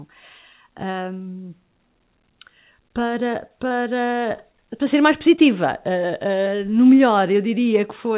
Um, para, para para ser mais positiva, uh, uh, no melhor, eu diria que foi